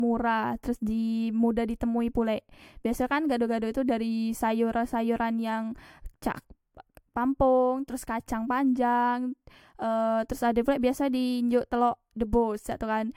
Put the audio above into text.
murah terus di mudah di temui pulek biasoe kan gado gado itu dari sayoran sayoran yang cak pampong terus kacang panjang e teros ade pulek dinjok telok debos cak tu kan